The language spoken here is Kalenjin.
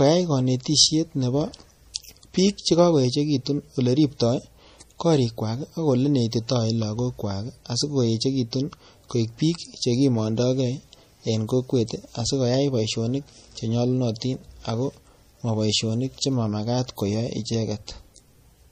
koyai konetisiet nebo pik che kagoechegitun, oleriptoi korikwak ak olenetitoi lagokwak asigoechegitun koek pik chegimondoigei eng kokwet asigoyai boisionik che nyalunotin ago maboisionik che mamagat koyai icheget.